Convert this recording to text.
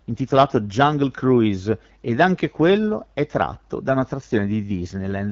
intitolato Jungle Cruise, ed anche quello è tratto da un'attrazione di Disneyland,